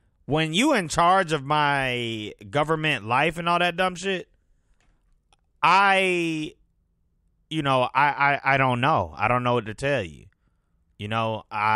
when you in charge of my government life and all that dumb shit, I you know, I, I, I don't know. I don't know what to tell you. You know,